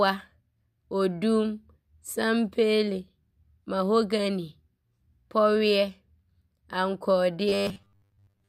Odum, sampeele, mahogany, pɔweɛ, ankɔɔdeɛ.